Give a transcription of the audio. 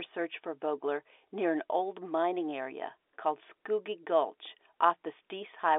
search for Vogler near an old mining area called Scoogie Gulch off the Steese